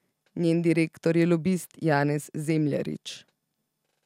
Njen direktor je lobist Janez Zemljarič.